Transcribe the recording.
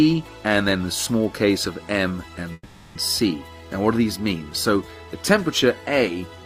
T, and then the small case of M and C. Now, what do these mean? So, the temperature A,